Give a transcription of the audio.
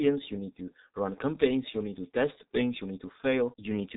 audience, you need to run campaigns, you need to test things, you need to fail, you need to